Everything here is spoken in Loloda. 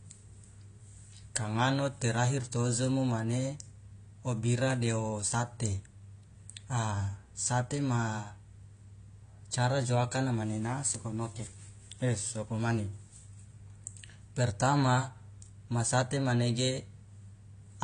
kangano terakhir to ojomo mane obira de osate asate macara joakan manena sokonoke esokomane pertama ma sate manege